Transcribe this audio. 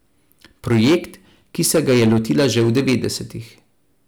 Projekt, ki se ga je lotila že v devetdesetih.